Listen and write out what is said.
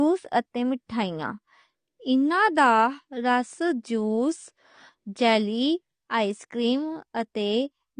جوس اتے مٹھائیاں، انہاں دا رس، جوس، جیلی، آئس کریم اتے